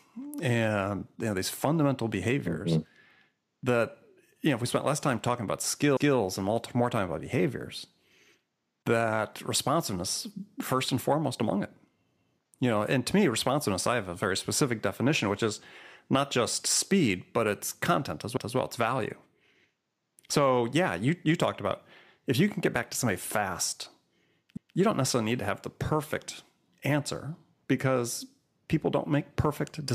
and you know, these fundamental behaviors mm-hmm. that you know if we spent less time talking about skills and more time about behaviors, that responsiveness first and foremost among it. You know, and to me, responsiveness I have a very specific definition, which is not just speed, but it's content as well. It's value. So yeah, you you talked about if you can get back to somebody fast, you don't necessarily need to have the perfect answer because people don't make perfect